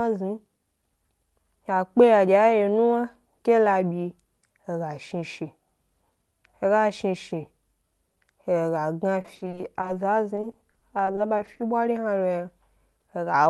zni, ha kpeya dye a ye nuwna ke la byi, he ga shni shi, he ga shni shi, he ga gna fi aza ezni, aza ba fi bwari hna lo yna, he ga